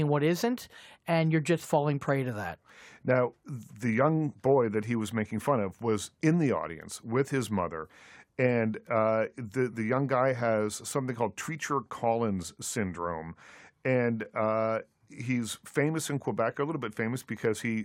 and what isn't, and you're just falling prey to that. Now, the young boy that he was making fun of was in the audience with his mother, and uh, the the young guy has something called Treacher Collins syndrome, and uh, he's famous in Quebec, a little bit famous because he